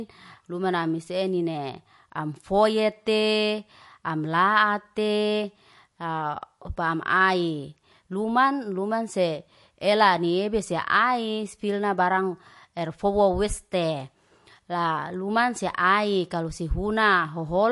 lumanan animis enine. Am foyet te, amlaate. Opa am ai. Luman luman se elani ebesiai filna barang erfowo weste, la luman se aik kalo sefuna hoholo